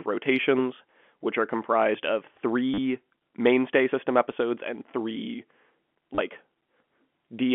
rotations, which are comprised of three mainstay system episodes and three, like,